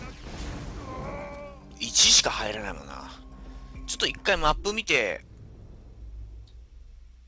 1しか入れないもんなちょっと一回マップ見て